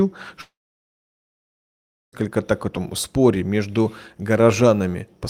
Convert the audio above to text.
несколько так этом споре между горожанами,